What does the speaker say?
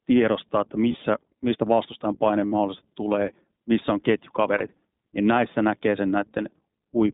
tiedostaa, että missä, mistä vastustajan paine mahdollisesti tulee, missä on ketjukaverit. Ja niin näissä näkee sen näiden